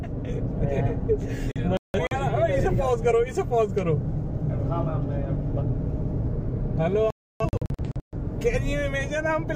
मजा नहीं आ रहा इसे पॉज करो इसे पॉज करो हेलो आसू कैन यू इमेजिन हम पे